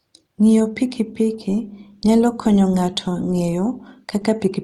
Ng'iyo pikipiki nyalo konyo ng'ato ng'eyo kaka